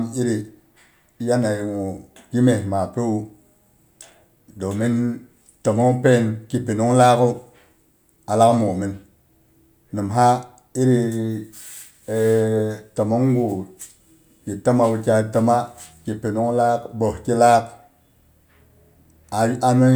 iri yanagi gu gi meh ma piyu demin tommong pain ki pinung lakhu alak mughim in nimha tommong gu gi tomma wukyai tomma ki pinung lak boh ki lak a ami